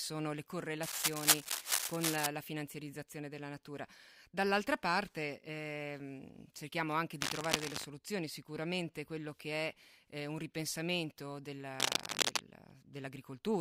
sono le correlazioni con la, la finanziarizzazione della natura. Dall'altra parte eh, cerchiamo anche di trovare delle soluzioni, sicuramente quello che è eh, un ripensamento della, della, dell'agricoltura,